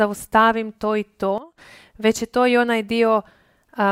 zaustavim to i to, već je to i onaj dio